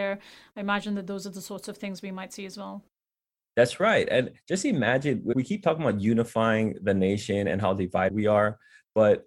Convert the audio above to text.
there. I imagine that those are the sorts of things we might see as well. That's right. And just imagine we keep talking about unifying the nation and how divided we are, but